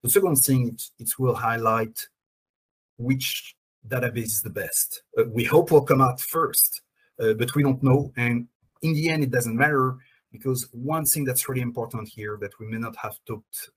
The second thing, it, it will highlight which database is the best. Uh, we hope will come out first, uh, but we don't know. And in the end, it doesn't matter because one thing that's really important here that we may not have talked